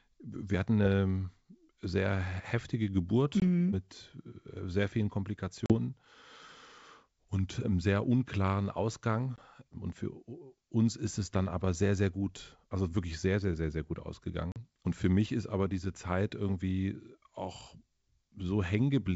Wir hatten eine sehr heftige Geburt mhm. mit äh, sehr vielen Komplikationen und einem sehr unklaren Ausgang. Und für uns ist es dann aber sehr, sehr gut, also wirklich sehr, sehr, sehr, sehr gut ausgegangen. Und für mich ist aber diese Zeit irgendwie auch so hängen